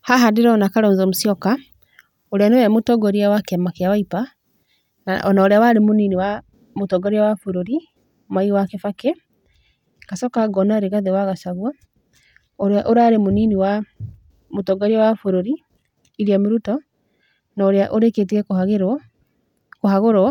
Haha ndĩrona Kalonzo Musyoka, ũrĩa nĩwe mũtongoria wa kiama kia Wiper, na onorĩa warĩ mũnini wa, mũtongoria wa bũrũri, Mwai wa Kibaki, ngacoka ngona Rigathi wa Gacagua, ũrĩa ũrarĩ mũnini wa, mũtongoria wa bũrũri, William Ruto, na ũrĩa ũrĩkĩtie, kũhagĩrũo, kũhagũrũo,